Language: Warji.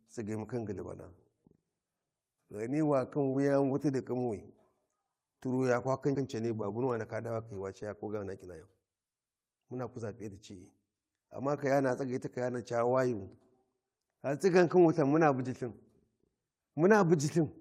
tsighimu khin ghulbana. Ghani wa khin wuyani wut ɗi ƙhinwi tiru ya kwa khin khin cani babunu a ndaka ɗa khi wa caya ko ga hyina ƙinayiyau muna kuʒa piyati ci’e amma kayana tsaghi ti kayana ca wayu gha tsigan khin wulthan muna buji ithin muna bujilthin.